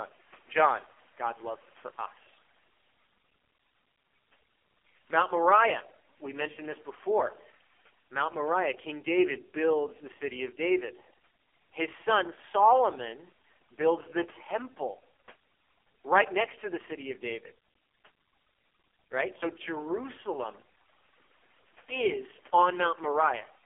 John, God's love for us. Mount Moriah, we mentioned this before. Mount Moriah, King David builds the city of David. His son Solomon builds the temple right next to the city of David. Right? So Jerusalem is on Mount Moriah.